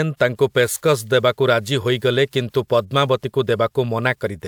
ତାଙ୍କୁ ପେଷ୍କସ୍ ଦେବାକୁ ରାଜି ହୋଇଗଲେ କିନ୍ତୁ ପଦ୍ମାବତୀକୁ ଦେବାକୁ ମନା କରିଦେଲେ